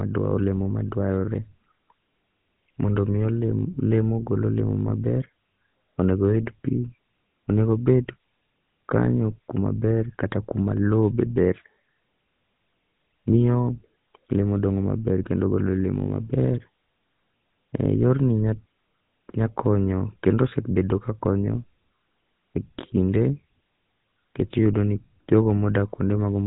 madwa olemo ma dwarore. Mondo mi olemo lemo ogol olemo maber, onego oyud pi. Onego obed kanyo kuma ber kata kuma lo be ber, miyo lemo dongo maber kendo golo olemo maber. Yorni nya konyo kendo osebedo ka konyo e kinde, kech iyudo ni jogo modak e kinde